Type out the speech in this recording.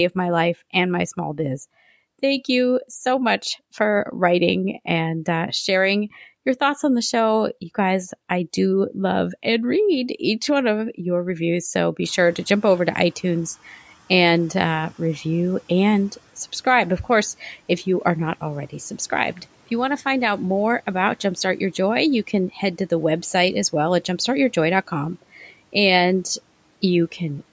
of my life and my small biz. Thank you so much for writing and uh, sharing your thoughts on the show. You guys, I do love and read each one of your reviews. So be sure to jump over to iTunes and uh, review and subscribe. Of course, if you are not already subscribed. If you want to find out more about Jumpstart Your Joy, you can head to the website as well at jumpstartyourjoy.com and you can